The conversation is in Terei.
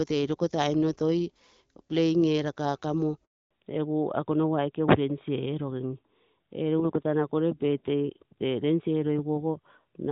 tee iko tainolo toi, playing erakakamo, egu ako nogu aike egu dance erogim, erogimo iko tainolo akogere birthday, tee dance erogiguogo,